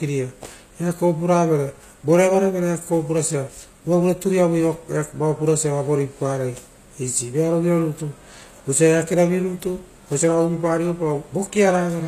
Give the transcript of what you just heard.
rei ia, eake kovo puravere, vore avaravere eake kovo purasia, uvavure turiavoi vao purasia eake kovo oapa ruii paparai, eisi vearovira rutu, vosia eakeravi rutu, vosia vagai uru pariepa o, vokia evara